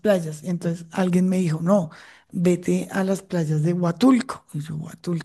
playas. Y entonces alguien me dijo, no, vete a las playas de Huatulco. Y yo, Huatulco,